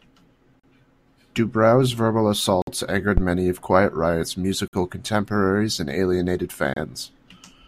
DuBrow's verbal assaults angered many of Quiet Riot's musical contemporaries and alienated fans.